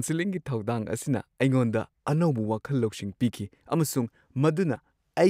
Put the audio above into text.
ꯀꯥꯎꯟꯁꯦꯂꯤꯡꯒꯤ ꯊꯧꯗꯥꯡ ꯑꯁꯤꯅ ꯑꯩꯉꯣꯟꯗ ꯑꯅꯧꯕ ꯋꯥꯈꯜ-ꯂꯧꯁꯤꯡ ꯄꯤꯈꯤ ꯑꯃꯁꯨꯡ ꯃꯗꯨꯅ ꯑꯩꯒꯤ